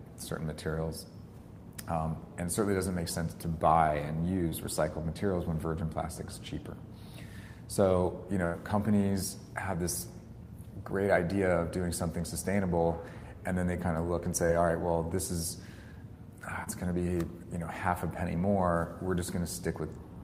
certain materials. Um, and certainly doesn't make sense to buy and use recycled materials when virgin plastic is cheaper. So, you know, companies have this great idea of doing something sustainable, and then they kind of look and say, all right, well, this is ah, it's going to be you know half a penny more. We're just going to stick with